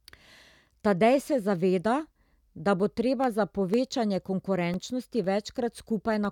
Tadej se zaveda, da bo treba za povečanje konkurenčnosti večkrat skupaj na